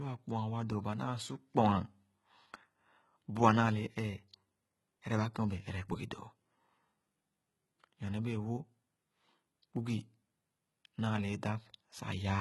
lo-a kpoa-wa dõ ba su kpoa, bua nãã lee, ẽẽ, ereba kẽn õ bee ere. Kpugi dõ. Nyorne bẽẽ-wo, kpngi naa le-e edap yaa